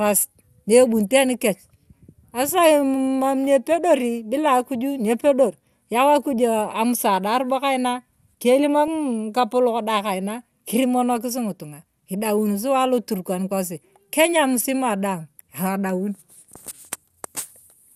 nauborit anikech asaani mmmar niepedor bila akujii niepedor yau akuj amusaada robo kainae kilomok ng'ikapolok dae kainae kirimonokisi ng'itungaa kidauuwin suwaa aloturkan kosi, kenya mzima dwaang kaadaunii.